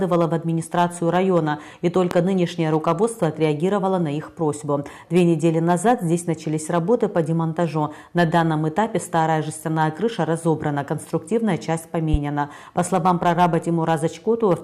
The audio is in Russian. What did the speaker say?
в администрацию района, и только нынешнее руководство отреагировало отреагировала на их просьбу. Две недели назад здесь начались работы по демонтажу. На данном этапе старая жестяная крыша разобрана, конструктивная часть поменена. По словам прораба Тимура Зачкотова, в